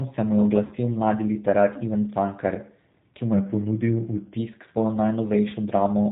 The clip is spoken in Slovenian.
se mu je oglasil mladi literat Ivan Cankar, ki mu je ponudil v tisk svojo najnovejšo dramo